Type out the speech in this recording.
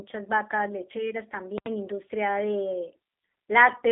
muchas vacas lecheras también, industria de lácteos.